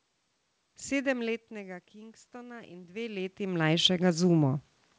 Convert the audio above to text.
Sedemletnega Kingstona in dve leti mlajšega Zumo.